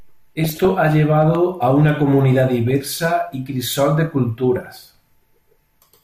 Esto ha llevado a una comunidad diversa y crisol de culturas.